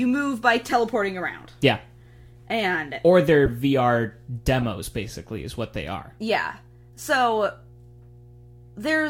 move by teleporting around. Yeah. And or they're VR demos basically is what they are. Yeah. So there's